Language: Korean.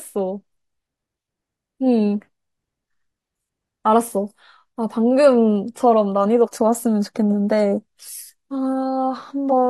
못했어. 음, 알았어. 아, 방금처럼 난이도가 좋았으면 좋겠는데. 아, 한번,